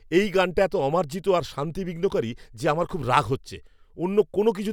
এই গানটা এত অমার্জিত আর শান্তি বিঘ্নকারী যে আমার খুব রাগ হচ্ছে। অন্য কোনও